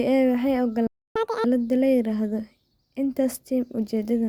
waxay ogolaatay aalad la yiraahdo InterStim ujeedadan.